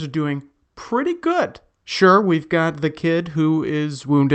are doing pretty good. Sure, we've got the kid who is wounded,